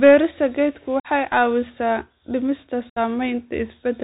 Beerista geedku waxay caawisaa dhimista saamaynta isbeddelka